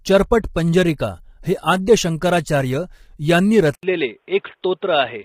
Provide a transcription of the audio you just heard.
चर्पटपञ्जरिका हे आद्य शंकराचार्य यांनी रचलेले एक स्तोत्र आहे.